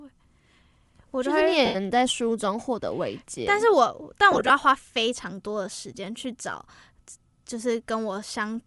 我觉得你也能在书中获得慰藉，但是我但我就要花非常多的时间去找。就是跟我相